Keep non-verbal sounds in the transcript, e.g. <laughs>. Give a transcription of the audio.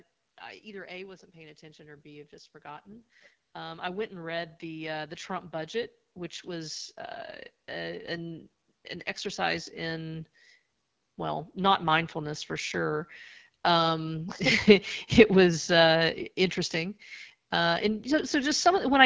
I either A wasn't paying attention or B have just forgotten. Um, I went and read the uh, the Trump budget, which was uh, a, an an exercise in well, not mindfulness for sure. Um, <laughs> it was uh, interesting. Uh, and so, so just some when I